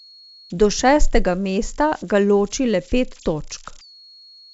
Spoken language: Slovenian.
Do šestega mesta ga loči le pet točk.